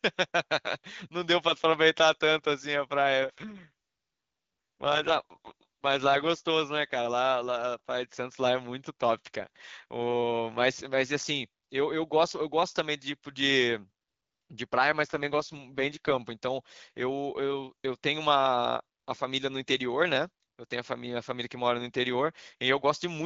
Não deu pra aproveitar tanto assim a praia. Mas, a- mas lá é gostoso, né, cara? Lá, lá- a Praia de Santos lá é muito top, cara. O, mas, mas assim, eu, eu gosto, eu gosto também de, tipo, de de praia, mas também gosto bem de campo. Então, eu, eu, eu tenho uma a família no interior, né? Eu tenho a família, a família que mora no interior, e eu gosto de muito